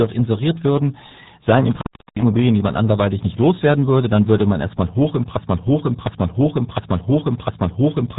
dort inseriert würden, seien im Immobilien, die man anderweitig nicht loswerden würde. Dann würde man erstmal hoch im Preis